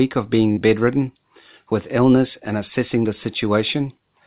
week of being bedridden with illness and assessing the situation,